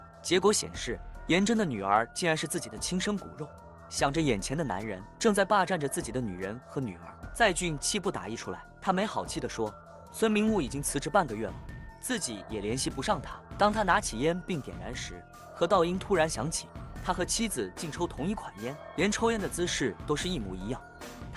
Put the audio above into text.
结果显示颜真的女儿竟然是自己的亲生骨肉。想着眼前的男人正在霸占着自己的女人和女儿，在俊气不打一处来，他没好气地说：“孙明悟已经辞职半个月了，自己也联系不上他。”当他拿起烟并点燃时，何道英突然想起他和妻子竟抽同一款烟，连抽烟的姿势都是一模一样，他